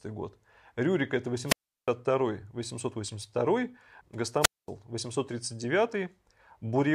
год. Рюрик это 862-882, Гостомысл 839, Буревой